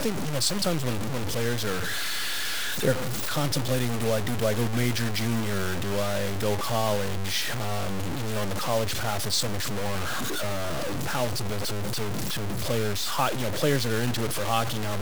think you know sometimes when when players are they're contemplating do i do do i go major junior do i go college um, and you know and the college path is so much more uh, palatable to to to players hot you know players that are into it for hockey now